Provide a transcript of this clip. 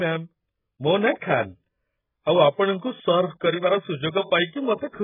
ma'am, ମୋ' ନାଁ ଖାନ୍, ଆଉ ଆପଣଙ୍କୁ ସର୍ଭ କରିବାର ସୁଯୋଗ ପାଇକି ମତେ